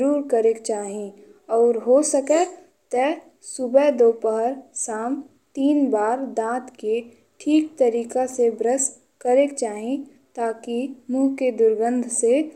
जरूर करे के चाही। और हो सके ते सुबह, दोपहर, साँझ तीन बार दाँत के ठीक तरीक़ा से ब्रश करे के चाही ताकि मुँह के दुर्गंध से